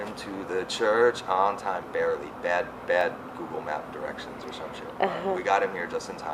to the church on time, barely. Bad, bad Google Map directions or some shit. Uh-huh. We got him here just in time